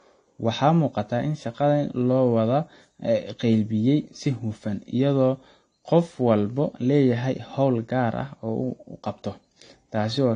Waxa muuqata in shaqada loo wada qaybiyey si hufan, iyadoo qof walba leeyahay hawl gaar ah oo uu qabto, taasoo